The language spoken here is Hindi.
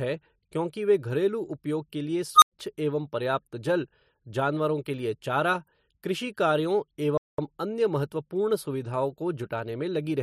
है क्योंकि वे घरेलू उपयोग के लिए स्वच्छ एवं पर्याप्त जल, जानवरों के लिए चारा, कृषि कार्यों एवं अन्य महत्वपूर्ण सुविधाओं को जुटाने में लगी